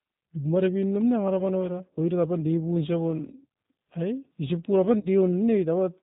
i maribin nom ne waka pan oira, oiran apan diipun iso uan ai, isop pu a pan deunit auat